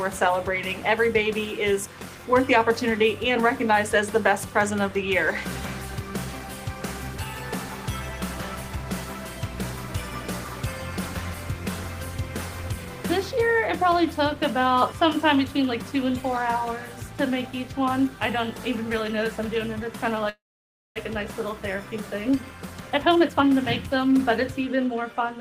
worth celebrating. Every baby is worth the opportunity and recognized as the best present of the year. This year, it probably took about sometime between like two and four hours to make each one. I don't even really notice I'm doing it. It's kind of like a nice little therapy thing. At home, it's fun to make them, but it's even more fun